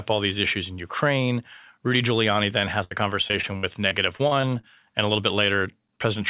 up all these issues in Ukraine Rudy Giuliani then has a conversation with Negative One, and a little bit later, President